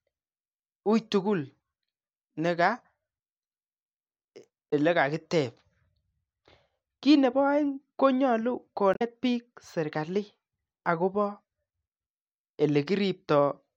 uitugul ele kakitep, kit nebo aeng konyolu konet biik serikali akopo olekiriptoo